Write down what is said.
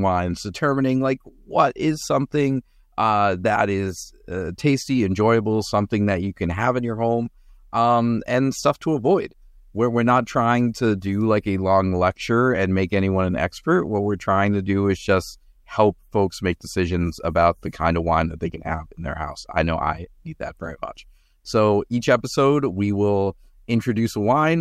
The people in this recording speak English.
wines, determining like what is something uh, that is uh, tasty, enjoyable, something that you can have in your home, um, and stuff to avoid. Where we're not trying to do like a long lecture and make anyone an expert. What we're trying to do is just help folks make decisions about the kind of wine that they can have in their house. I know I need that very much. So each episode, we will introduce a wine.